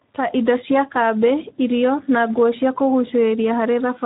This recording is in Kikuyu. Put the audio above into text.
ta indo cia kambĩ, irio, na nguo cia kũgucĩrĩria harĩ